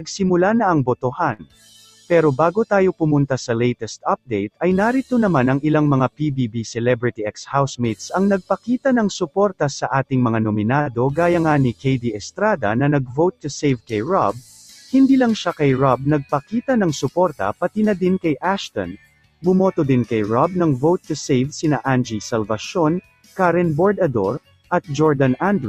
nagsimula na ang botohan. Pero bago tayo pumunta sa latest update ay narito naman ang ilang mga PBB Celebrity ex-housemates ang nagpakita ng suporta sa ating mga nominado gaya nga ni KD Estrada na nag-vote to save kay Rob, hindi lang siya kay Rob nagpakita ng suporta pati na din kay Ashton, bumoto din kay Rob ng vote to save sina Angie Salvacion, Karen Bordador, at Jordan Andrews,